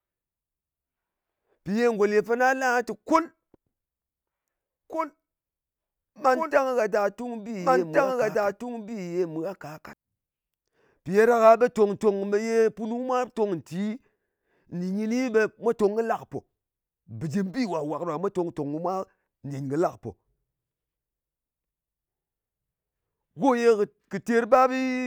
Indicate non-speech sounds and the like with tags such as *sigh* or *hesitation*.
Ye ngò lè fana lɨ aha te, kul, kul. Mantang gha da tung bi ye mɨ gha ka kat. Mpì ɗa ɗak-a ɓe tòng-tòng me ye punu mwa tong nti, nɗin kɨni, ɓe mwa tòng kɨ la kɨ pò. Bɨjɨm bi wàk-wàk, ɗò mwa tong-tòng kɨ mwa nɗin kɨ la kɨ pò. Go ye kɨ *hesitation* ter bap bi,